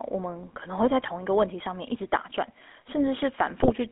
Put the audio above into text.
我们可能会在同一个问题上面一直打转，甚至是反复去